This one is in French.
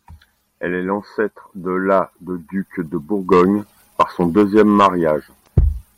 Elle est l'ancêtre de la de ducs de Bourgogne, par son deuxième mariage.